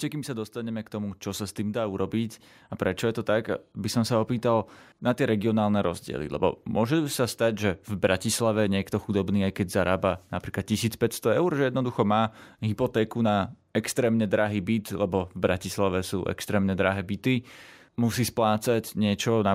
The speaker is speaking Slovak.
kým sa dostaneme k tomu, čo sa s tým dá urobiť a prečo je to tak, by som sa opýtal na tie regionálne rozdiely, lebo môže sa stať, že v Bratislave niekto chudobný, aj keď zarába napríklad 1500 eur, že jednoducho má hypotéku na extrémne drahý byt, lebo v Bratislave sú extrémne drahé byty, musí splácať niečo,